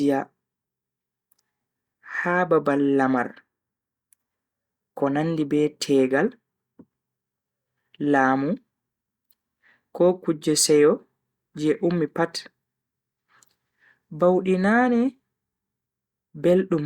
ha babal lamar ko nandi be tegal, laamu ko kuje seyo je ummi pat. baudi nane beldum